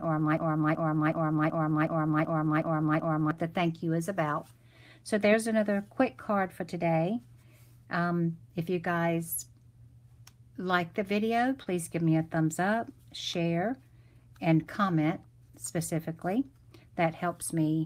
what the thank you is about. So there's another quick card for today. Um, if you guys like the video, please give me a thumbs up, share, and comment specifically. That helps me